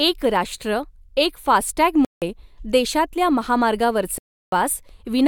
एक राष्ट्र एक फास्टटॅग मुळे देशातल्या महामार्गावरचा प्रवास